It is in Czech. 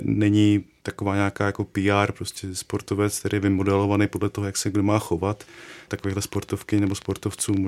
není taková nějaká jako PR, prostě sportovec, který je vymodelovaný podle toho, jak se kdo má chovat. Takovýchhle sportovky nebo sportovců